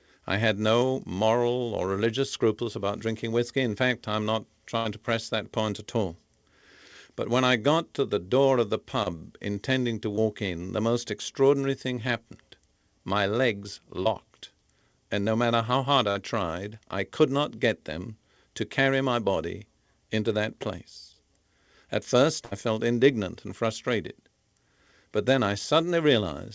I had no moral or religious scruples about drinking whiskey. In fact, I'm not trying to press that point at all. But when I got to the door of the pub, intending to walk in, the most extraordinary thing happened. My legs locked, and no matter how hard I tried, I could not get them to carry my body into that place. At first, I felt indignant and frustrated. But then I suddenly realized